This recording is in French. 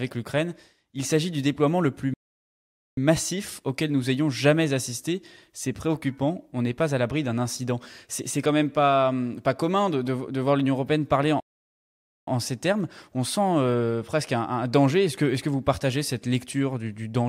avec l'Ukraine. Il s'agit du déploiement le plus massif auquel nous ayons jamais assisté. C'est préoccupant, on n'est pas à l'abri d'un incident. C'est quand même pas, hum, commun de, voir l'Union européenne parler en, ces termes. On sent euh, presque un, danger. Est-ce que, est que vous partagez cette lecture du, danger